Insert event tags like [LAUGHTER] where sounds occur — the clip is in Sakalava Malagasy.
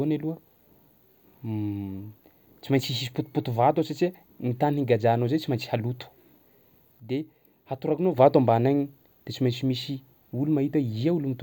aloha [HESITATION] tsy maintsy hisy potipoty vato ao satsia ny tany higadranao zay tsy maintsy haloto de hatorakinao vato ambany agny de tsy maintsy misy olo mahita hoe ia olo